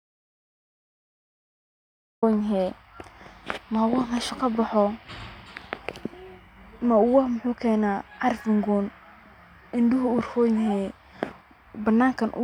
uron yehe, mauwaha meshan kaboxo, mauwaha wuxuu kena caraf udgoon, indhuhu uron yehe, banankana